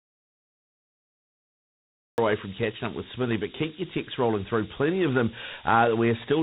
away away from catching up with Smithy, but keep your texts rolling through. Plenty of them uh, that we're still